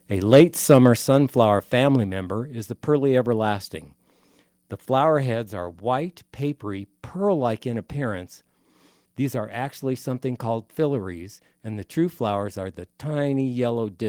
A late summer sunflower family member is the Pearly Everlasting. The flower heads are white, papery, pearl like in appearance. These are actually something called phyllaries, and the true flowers are the tiny yellow